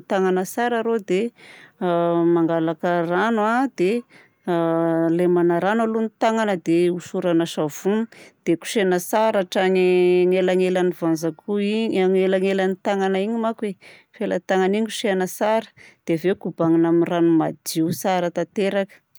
tagnana tsara rô dia a mangalaka rano a, dia a lemagna rano aloha ny tagnana, dia hosorana savony, dia kosehina tsara hatrany anelanelan'ny vazankoho igny anelanelan'ny tagnana igny manko e, felatanana igny kosehina tsara, dia avy eo kobagnina amin'ny rano madio tsara tanteraka.